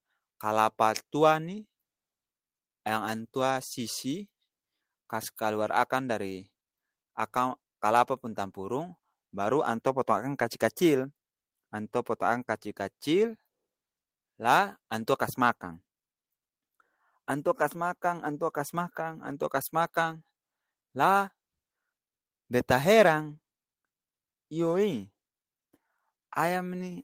Kalapa tua ni yang antua sisi kas kaluar akang dari akang kalapa pung tampurung, baru antua potong akang kacil-kacil. Antua potong akang kacil-kacil, la antua kas makang. Antua kas makang, antua kas makang, lah beta herang. Iyo e, ayam ni